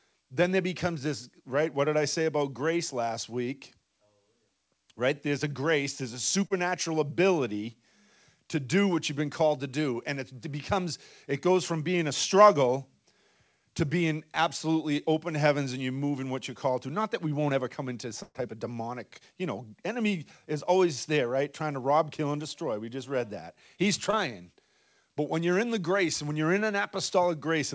then there becomes this, right? What did I say about grace last week? Right? There's a grace, there's a supernatural ability to do what you've been called to do. And it becomes, it goes from being a struggle to being absolutely open heavens and you move in what you're called to. Not that we won't ever come into some type of demonic, you know, enemy is always there, right? Trying to rob, kill, and destroy. We just read that. He's trying. But when you're in the grace and when you're in an apostolic grace